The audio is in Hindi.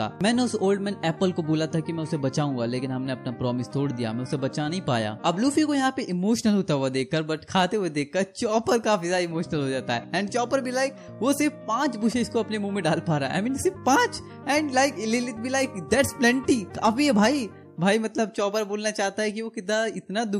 का मैंने उस ओल्ड मैन एप्पल को बोला था कि मैं उसे बचाऊंगा लेकिन हमने अपना प्रॉमिस तोड़ दिया मैं उसे बचा नहीं पाया अब लूफी को यहाँ पे इमोशनल होता हुआ देखकर बट खाते हुए देखकर चौपर काफी ज्यादा इमोशनल हो जाता है एंड चौपर भी लाइक वो सिर्फ पांच बुशेस को अपने मुंह में डाल पा रहा है आई मीन सिर्फ पांच एंड लाइक लिलित भी लाइक दैट्स प्लेंटी काफी है भाई भाई मतलब चौपर बोलना चाहता है कि वो कितना इतना